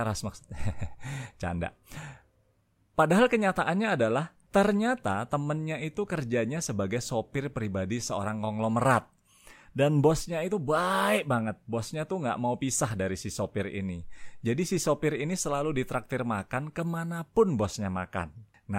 teras maksudnya. Canda. Padahal kenyataannya adalah Ternyata temennya itu kerjanya sebagai sopir pribadi seorang konglomerat. Dan bosnya itu baik banget. Bosnya tuh nggak mau pisah dari si sopir ini. Jadi si sopir ini selalu ditraktir makan kemanapun bosnya makan.